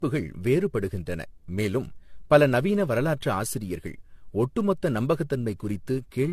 பதிப்புகள் வேறுபடுகின்றன மேலும் பல நவீன வரலாற்றாசிரியர்கள் ஒட்டுமொத்த நம்பகத்தன்மை குறித்து கேள்வி